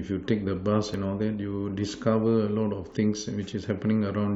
if you take the bus and all that you discover a lot of things which is happening around